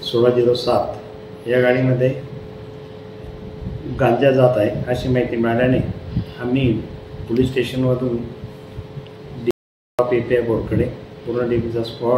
सोळा झिरो सात या गाडीमध्ये गांजा जात आहे अशी माहिती मिळाल्याने आम्ही पोलीस स्टेशनमधून D stop A P I बोर्डकडे पूर्ण डी बीचा